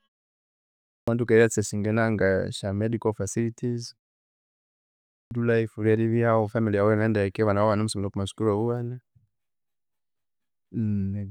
iwanganathoka eri accessinga enanga esya medical facilities, goodlife ryeribyahu efamily yawu iyinendeke abana bawu ibanemusomera okwa masukuru awiwene a